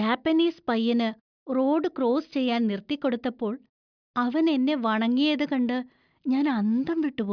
Japanese പയ്യന് road cross ചെയ്യാൻ നിർത്തിക്കൊടുത്തപ്പോള്‍ അവന്‍ എന്നെ വണങ്ങിയത് കണ്ട് ഞാൻ അന്തം വിട്ടുപോയി.